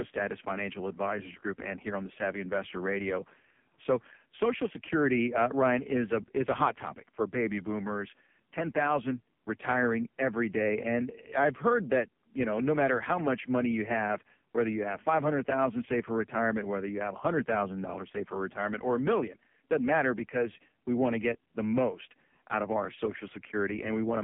Status Financial Advisors Group and here on the Savvy Investor Radio. So, Social Security, uh, Ryan, is a is a hot topic for baby boomers. Ten thousand retiring every day, and I've heard that you know no matter how much money you have whether you have 500,000 saved for retirement, whether you have $100,000 saved for retirement or a million, doesn't matter because we want to get the most out of our Social Security and we want to